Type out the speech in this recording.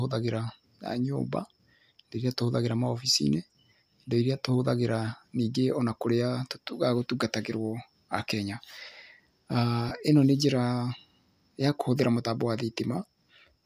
tũhũthagĩra ta nyũmba rĩria tũhũthagĩra mawobici-inĩ, indo ĩria tũhũthagĩra ningĩ ona ta kũria gũtungatagĩrwo akenya ĩno nĩ njĩra ya kũhũthĩra thitima